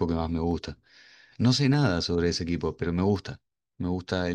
que más me gusta. No sé nada sobre ese equipo, pero me gusta. Me gusta